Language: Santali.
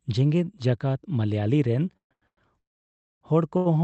ᱡᱮᱜᱮᱫ ᱡᱟᱠᱟᱛ ᱢᱟᱞᱚᱭᱟᱞᱤ ᱨᱮᱱ ᱦᱚᱲᱠᱚᱦᱚ